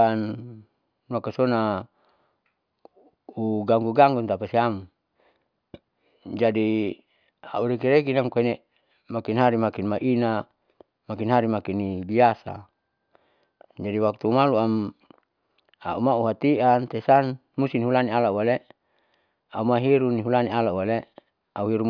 makasona uganggu ganggu tapasiam. jadi irekirekinam koine, makin hari makin maina makin hari makini biasa. Jadi waktu maluam aumauhatian tesan musin hulani alahuale auma hirun nihulani alahuale auri